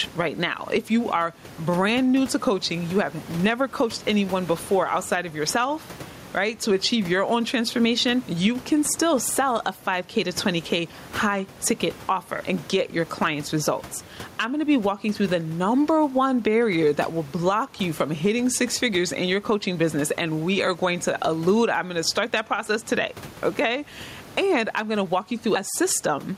right now. If you are brand new to coaching, you have never coached anyone before outside of yourself right, to achieve your own transformation, you can still sell a 5K to 20K high ticket offer and get your clients results. I'm going to be walking through the number one barrier that will block you from hitting six figures in your coaching business. And we are going to elude, I'm going to start that process today. Okay. And I'm going to walk you through a system